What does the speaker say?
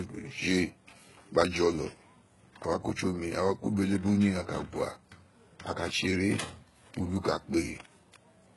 tse gba jọlọ áà wa ko tsi omí. áà wa ko ebelebu ní a ka gi wa a ka tse éré ulu ka kpéè